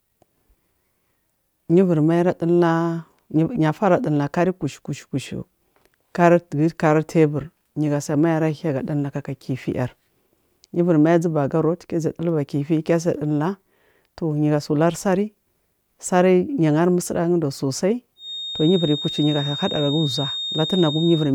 Nivuri muradulda yafaradulda kari kushu kushu kari dugu kari tiyabur jamaiyira hiyaga dulda kufiyi yiri niyu ivuri mai azu baga road nad kiya dulba kin ga dulda to yugasa lari sari sari yaga gari musdagu gunda sosai to yuvuri kutsu uza latuna nagum yu vuri